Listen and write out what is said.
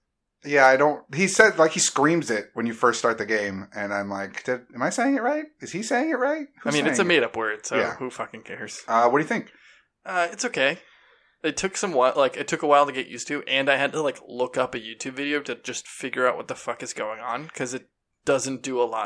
Yeah, I don't. He said like he screams it when you first start the game, and I'm like, did, am I saying it right? Is he saying it right? Who's I mean, it's a made up word, so yeah. who fucking cares? Uh, what do you think? Uh, it's okay. It took some while, like it took a while to get used to, and I had to like look up a YouTube video to just figure out what the fuck is going on because it doesn't do a lot